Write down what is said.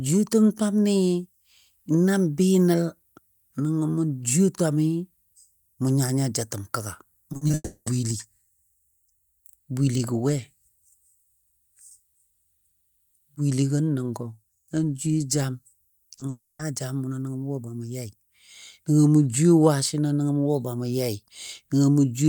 jwiyetəm twamni nan bɨ nəlo nəngɔ mʊ jwiye twami, mʊ nya nya jatəm kəgga, mʊ nya bwili. Bwiligɔ we? Bwiligɔ nəngo nan jwiye jam nəngɔ jam mʊno nəngɔ mʊ wo ba mʊ yai, nəngo mʊ jwiye wasino nəngɔ mʊ wo ba mʊ yai, nəngo mʊ jwiye